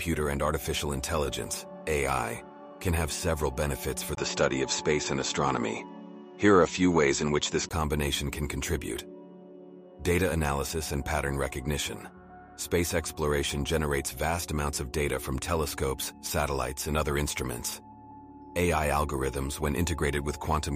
computer and artificial intelligence, AI, can have several benefits for the study of space and astronomy. Here are a few ways in which this combination can contribute. Data analysis and pattern recognition. Space exploration generates vast amounts of data from telescopes, satellites, and other instruments. AI algorithms, when integrated with quantum